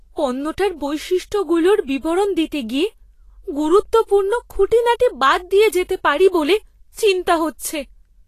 পণ্যটার বৈশিষ্ট্যগুলোর বিবরণ দিতে গিয়ে গুরুত্বপূর্ণ খুঁটিনাটি বাদ দিয়ে যেতে পারি বলে চিন্তা হচ্ছে।